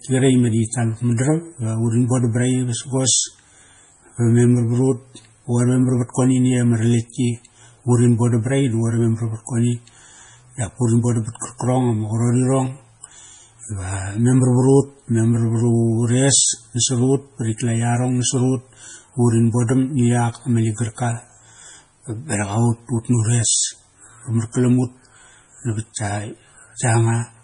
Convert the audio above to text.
ki qaretk i meda yi tal ma madaram ba urin bodam vraqi vesagos. Va memar varut, va qoir memar vat koni na yey ama raletk ki. Ba urm bodam braqi di qoir memar vat koni. Dap urin bodam bat karkarong ama qarot irong, iva memar varut, memar vat ures nasat ut, ba rik la yarong nasat ut. Va urin bodam ni yak ma ligarka berak aut ut na ures. Marmar kalam ut navat ya, yanga